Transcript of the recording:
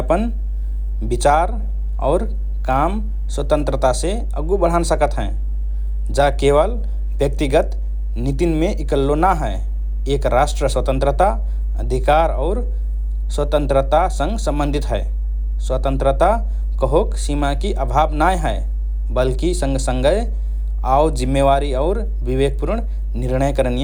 अपन विचार और काम स्वतन्त्रतासे अग्गु बढान सकत हएँ । जा केवल व्यक्तिगत नीतिन्मे इकल्लो ना हए, एक राष्ट्र स्वतन्त्रता, अधिकार और स्वतन्त्रता सँग सम्बन्धित हए । “स्वतन्त्रता” कहोक सिमाकि अभाव नाए हए, वल्कि सँगसँगए आओ जिम्मेवारी और विवेकपूर्ण निर्णय करनिया